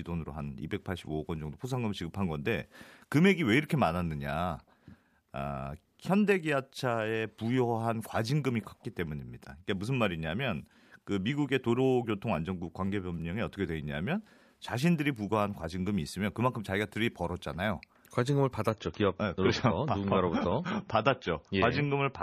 돈으로 한 285억 원 정도 포상금 지급한 건데 금액이 왜 이렇게 많았느냐? 아, 현대기아차에 부여한 과징금이 컸기 때문입니다. 그러니까 무슨 말이냐면 그 미국의 도로교통안전국 관계법령에 어떻게 돼 있냐면 자신들이 부과한 과징금이 있으면 그만큼 자기가 들이 벌었잖아요. 과징금을 받았죠 기업으로부터 네, 그렇죠. 누군가로부터 받았죠. 예. 과징금을